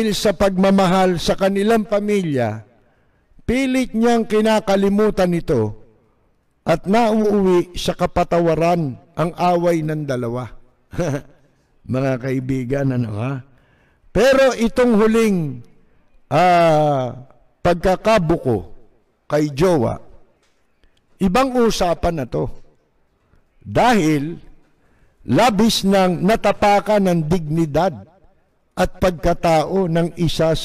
sa pagmamahal sa kanilang pamilya, pilit niyang kinakalimutan ito at nauuwi sa kapatawaran ang away ng dalawa. Mga kaibigan, ano ha? Pero itong huling uh, pagkakabuko kay Jowa, ibang usapan na to. Dahil labis nang natapakan ng dignidad at pagkatao ng isa